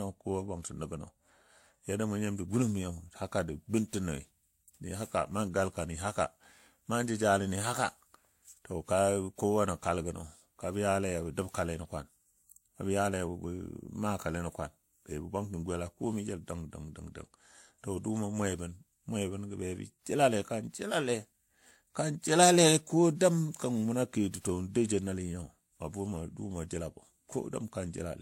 kowa. Bwangtən nəgəno. Yadda mun nyim bə gunəmi haka də gun tənoi nan galkani haka, na jəjaləni haka. To kaa kowa. Nən kal gəno kabɔ yale yabɔ doubkale nən kwan, kabɔ yale yabɔ makale nən kwan, be bə bwangtən gola komai jəl dəng dəng dəng. To dʊʊmɔ mwebən mwebən gə be kan jəlale kan jəlale kan jəlale ko dəm kang muno ke duto dou jə nəle nyo, dʊʊmo a jəlabo ko dəm kan jəlale